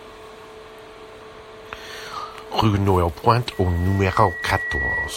Rue Noël Pointe au numéro quatorze